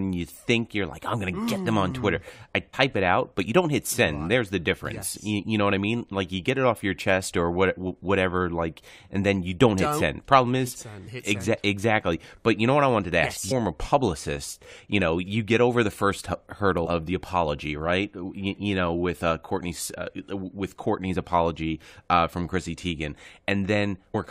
you think you're like, I'm going to get them on hmm. Twitter? I, type it out, but you don't hit send. Right. There's the difference. Yes. You, you, know what I mean? Like you get it off your chest or what, whatever, like, and then you don't, don't hit send. Problem is, send. it Exa- exactly. But you know what I wanted to ask yes. former publicist, you know, you get over the first h- hurdle of the apology, right? You, you know, with uh, Courtney's uh, with Courtney's apology uh, from Chrissy Teigen, and then